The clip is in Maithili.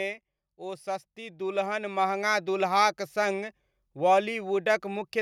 ओ 'सस्ती दुल्हन महँगा दुल्हा'क सङ्ग बॉलीवुडक